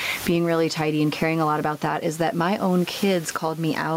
being really tidy and caring a lot about that is that my own kids called me out